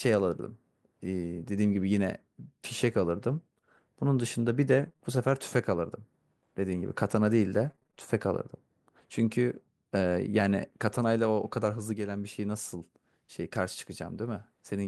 şey alırdım. Ee, dediğim gibi yine fişek alırdım. Bunun dışında bir de bu sefer tüfek alırdım. Dediğin gibi katana değil de tüfek alırdım. Çünkü e, yani katanayla o, o kadar hızlı gelen bir şeyi nasıl şey karşı çıkacağım değil mi? Senin